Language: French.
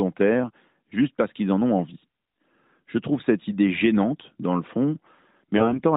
volontaire, juste parce qu'ils en ont envie. Je trouve cette idée gênante, dans le fond, mais en même temps